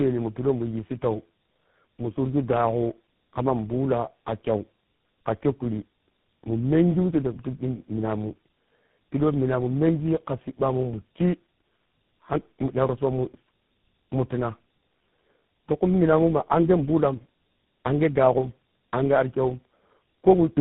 khanyelmun wah munyighe sittau mun surgi ghagu khwa bhula kha kyau kha kyokhuri mun mengi wikhe ti munamun oedhi wah siɓɓ muu mengi wikhe mamkhii har yharosomun mubina ti khu minamun ma angye bhulam angye ghaghum angye arkyau ko mundhin